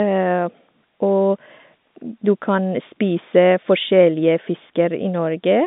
Og du kan spise forskjellige fisker i Norge.